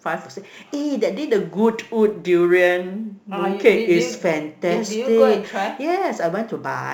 five or six eh that day the Goodwood durian mooncake is fantastic yes I went to buy